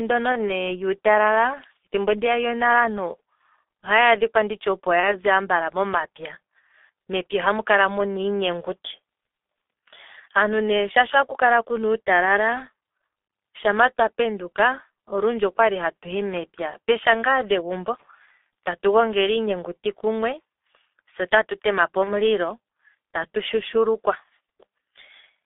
ndono ne lyuutalala, ethimbo ndiya lyonale aantu ohaya adhikwa nditshi opo yazi ambala momapya, mepya ohamu kala muna iihenguti, aantu ne shaashi ohaku kala kuna uutalala, shampa twa penduka, olundji okwali hatu hi mepya. peesha ngaa dhegumbo, tatu gongele iihenguti kumwe, se otatu temapo omulilo tatu shushulukwa,